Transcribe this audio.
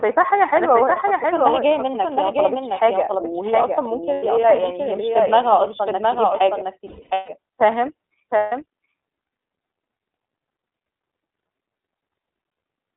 انا شايفاها حاجه حلوه وه- خاصه انها جايه منك هي ما طلبتش حاجه وهي اصلا ممكن اللي هي يعني هي مش في دماغها اصلا انك تجيب حاجه فاهم